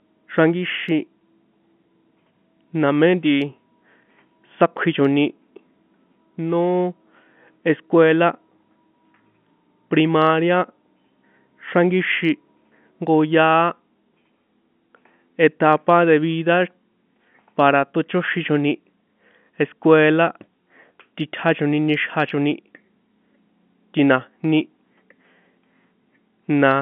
xrankíxin na mé nti sákjuichoni nó escuela primaria xránkíxin jnko yaá etapa de vida para tóchoxichoni escuela titjachoni nixjachoni ti̱na̱jni na